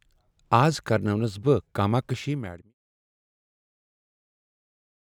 ، از کرنٲونس بہٕ کاماکشی میڈمہِ پانژھ چكر تکیاز بہٕ